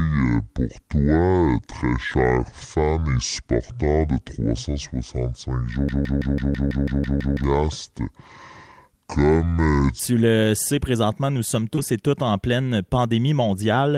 euh, pour toi, euh, très cher fan et supporter de 365 jours podcast comme euh, tu le sais présentement, nous sommes tous et toutes en pleine pandémie mondiale.